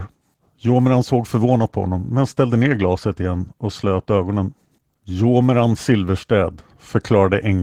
Jomeran såg förvånat på honom men ställde ner glaset igen och slöt ögonen. Jomeran Silverstäd, förklarade Engart